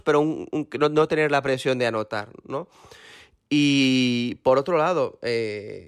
pero no, tener la presión de anotar, ¿no? Y por otro lado, eh,